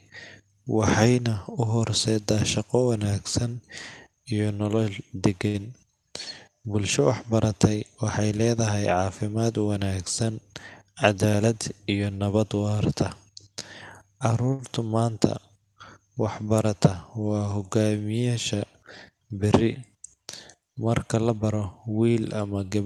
waxayna u horseeddaa shaqo wanaagsan iyo nolol deggan. Bulsho waxbaratay waxay leedahay caafimaad wanaagsan, cadaalad, iyo nabad waarta. Caruurta maanta wax barata waa hogaamiyeyaasha berri. Marka la baro wiil ama